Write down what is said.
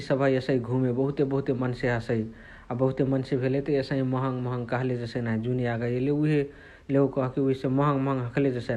सबह एसइ घुमे बहुते बहुते मन्से हसइ । अ बहुते मन्से भेलेत एसही महङ महङ कहाँले जेसइ जुन यागा एइले उहे लेउ कहके उहेसे महङ महङ हखले जेसइ